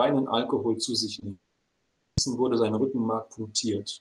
reinen Alkohol zu sich nehmen; anschließend wurde sein Rückenmark punktiert.